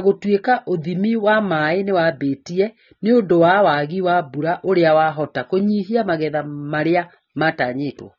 gũtuĩka ũthimi wa maĩ niwambĩtie nĩũndũ wa wagi wa mbura ũrĩa wahota kũnyihia magetha marĩa matanyĩtwo